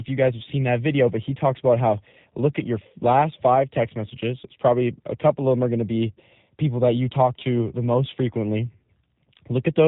if you guys have seen that video, but he talks about how look at your last five text messages. It's probably a couple of them are going to be people that you talk to the most frequently. Look at those